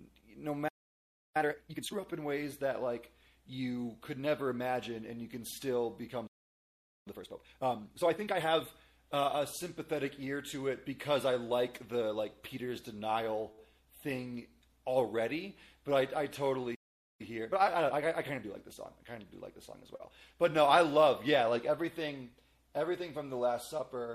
no matter you can screw up in ways that like you could never imagine, and you can still become the first pope. Um, so I think I have uh, a sympathetic ear to it because I like the like Peter's denial thing already. But I, I totally hear. But I I, I, I kind of do like this song. I kind of do like this song as well. But no, I love yeah, like everything, everything from the Last Supper.